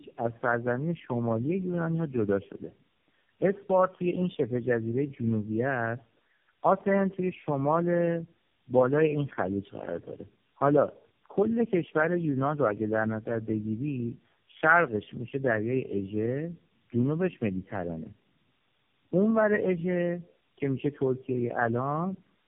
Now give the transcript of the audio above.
از سرزمین شمالی یونانی ها جدا شده اسپار توی این شبه جزیره جنوبی است آتن توی شمال بالای این خلیج قرار داره حالا کل کشور یونان رو اگه در نظر بگیری شرقش میشه دریای اژه جنوبش مدیترانه اون ور اژه که میشه ترکیه الان